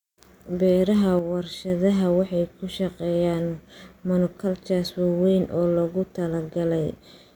Beeraha warshadaha waxay ku shaqeeyaan monocultures waaweyn oo loogu talagalay